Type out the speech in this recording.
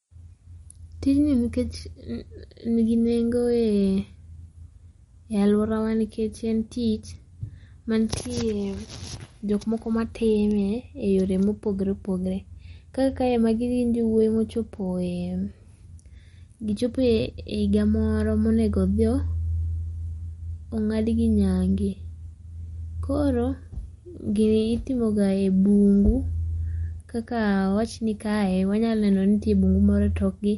Tijni nkech nigi nengo e eeh aluorawa nkech en tich mantie jok moko matime e yore mopogre opogre. Kaka kae magi gin jowuoyi mochopoe eeh gichopo e higa moro monego odhio ng'adgi nyange. Koro gini itimo ga e bungu, kaka awachni kae wanyanyaneno ni ntie bungu moro e tokgi